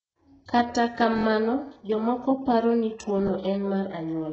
Kata kamano, jomoko paro ni tuwono en mar anyuola.